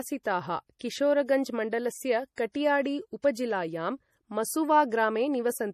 प्रवासिताः किशोरगञ्ज् मण्डलस्य कटियाडि उपजिलायां मसुवा ग्रामे निवसन्ति